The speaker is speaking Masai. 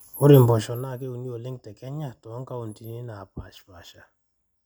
ore mpoosho naa keuni oleng te kenya too nkauntini naapaashipaasha